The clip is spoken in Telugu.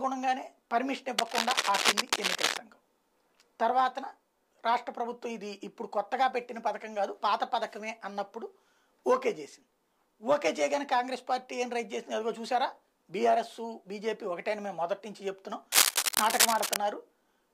అనుగుణంగానే పర్మిషన్ ఇవ్వకుండా ఆపింది ఎన్నికల సంఘం తర్వాతన రాష్ట్ర ప్రభుత్వం ఇది ఇప్పుడు కొత్తగా పెట్టిన పథకం కాదు పాత పథకమే అన్నప్పుడు ఓకే చేసింది ఓకే చేయగానే కాంగ్రెస్ పార్టీ ఏం రైట్ చేసింది అదిగో చూసారా బీఆర్ఎస్ బీజేపీ ఒకటైన మేము మొదటి నుంచి చెప్తున్నాం నాటకం ఆడుతున్నారు